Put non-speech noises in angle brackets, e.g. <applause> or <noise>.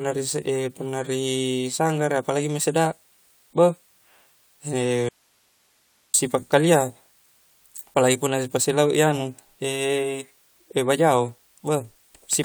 punna <unintelligible> punna ri' sanggara palagi mie' sedap buh, e' nusipa' kalia' palagi punna pasi' bau'i anu e', e' bajao' buh